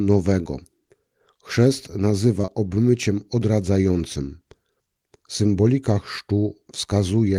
nowego. Chrzest nazywa obmyciem odradzającym. Symbolika chrztu wskazuje